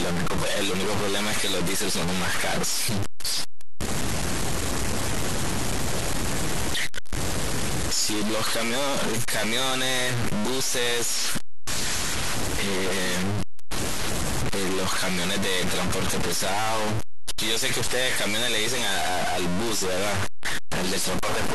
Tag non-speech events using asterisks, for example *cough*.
el único, el único problema es que los diésel son los más caros. *laughs* Sí, los camio- camiones, buses, eh, eh, los camiones de transporte pesado. Sí, Yo sé que ustedes camiones le dicen a- a- al bus, ¿verdad? Al del transporte